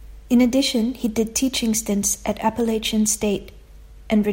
In addition, he did teaching stints at Appalachian State and